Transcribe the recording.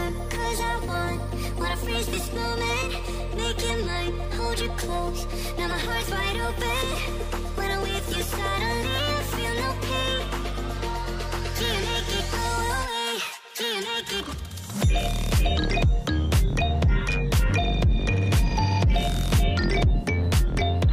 cause I want freeze this moment, make it mine, hold you close. Now my heart's wide open when I'm with you. Side